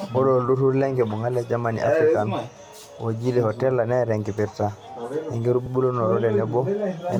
Ore olturur lenkibunga le German-Africa ojii HORTLEA neeta enkipirta enkitubulunoto tenebo